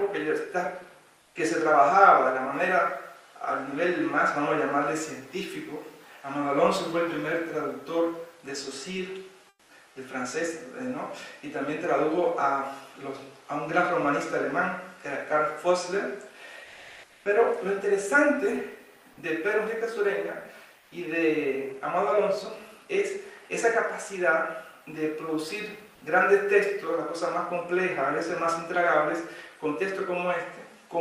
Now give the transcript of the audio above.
que, que se trabajaba de la manera, al nivel más, vamos a llamarle científico, Amado Alonso fue el primer traductor de Saussure, del francés, ¿no? y también tradujo a los a un gran romanista alemán, que era Karl Fossler. Pero lo interesante de Pedro de Sureña y de Amado Alonso es esa capacidad de producir grandes textos, las cosas más complejas, a veces más intragables, con textos como este, como